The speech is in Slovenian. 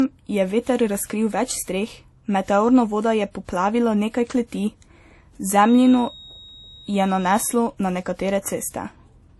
je veter razkril več streh, meteorna voda je poplavila nekaj kleti, zemljino je naneslo na nekatere ceste.